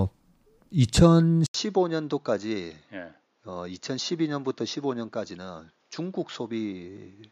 2015년도까지 예. 어 2012년부터 15년까지는 중국 소비주였거든요.